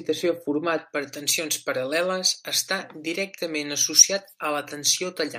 format per tensions paral·leles està directament associat a la tensió